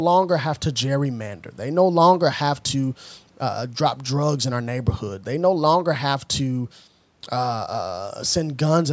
longer have to gerrymander. They no longer have to drop drugs in our neighborhood. They no longer have to send guns in